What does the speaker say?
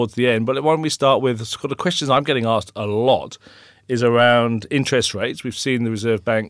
the end, but why don't we start with sort of questions I'm getting asked a lot is around interest rates. We've seen the Reserve Bank